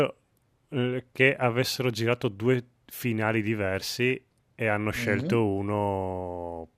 eh, che avessero girato due finali diversi e hanno mm-hmm. scelto mm-hmm. uno